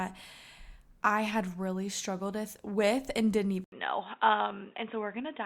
I had really struggled with and didn't even know. Um, and so, we're going to